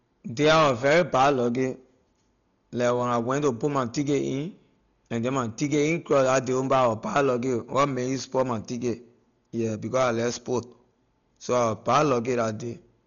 Ley day I was very bad lucky like when I when to put my ticket in and then my ticket ain’t cross la day own pah I was bad lucky where man u spoil my ticket yeah because I like sport so I was bad lucky la day.